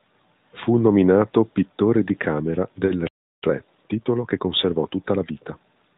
Fu nominato "Pittore di camera" del re, titolo che conservò tutta la vita.